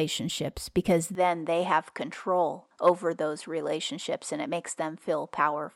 relationships because then they have control over those relationships and it makes them feel powerful.